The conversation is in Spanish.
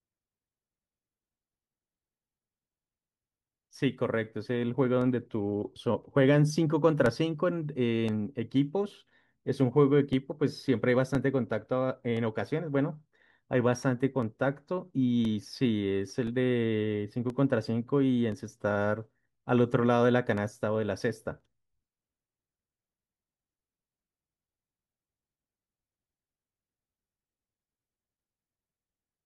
Sí, correcto. Es el juego donde tú so- juegan 5 contra 5 en, en equipos. Es un juego de equipo, pues siempre hay bastante contacto a- en ocasiones. Bueno, hay bastante contacto y sí, es el de 5 contra 5 y encestar al otro lado de la canasta o de la cesta.